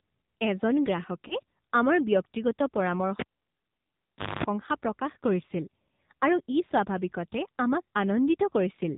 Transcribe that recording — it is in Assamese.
এজন গ্ৰাহকে আমাৰ ব্যক্তিগত পৰামৰ্শৰ প্ৰশংসা প্ৰকাশ কৰিছিল আৰু ই স্বাভাৱিকতে আমাক আনন্দিত কৰিছিল।